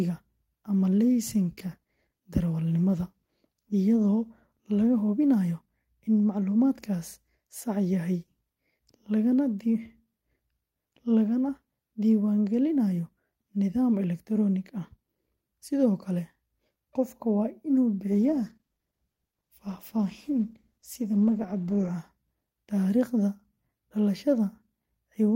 ama laysanka darawalnimada, iyadoo laga hubinayo in macluumaadkaasi sax yahay, lagana diiwaangelinayo nidaam elektaroonik ah. Sidoo kale, qofka waa inuu bixiyaa faahfaahin sida magaca buuxa, taariikhda dhalashada,